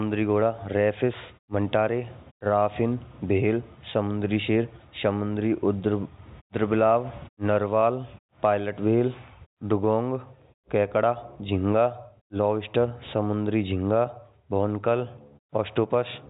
समुद्री घोड़ा, रेफिस मन्तारे रफीन बहर समुद्री शेर, समुद्री उदार बुलाव, नारवाल पायलट वेल। दुगोंग, केकड़ा झींगा लॉबस्टर समुद्री झींगा भवन कल। पॉस्टोपस,